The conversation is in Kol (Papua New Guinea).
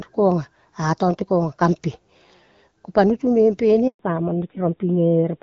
re kong ah. Atong te kong ah. Kam pe, ko pa nutu me pena pamong ne kerong ping eh. ere